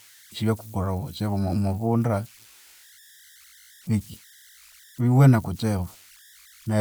isibyakukologha kutsibu omwibunda biwe biwene kutsibu.